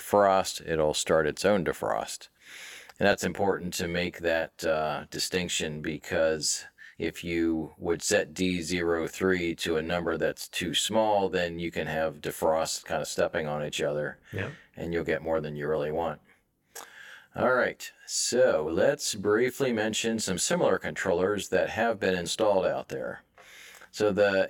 defrost, it'll start its own defrost. And that's important to make that uh, distinction because if you would set D03 to a number that's too small, then you can have defrost kind of stepping on each other. Yeah. And you'll get more than you really want. All right. So let's briefly mention some similar controllers that have been installed out there. So the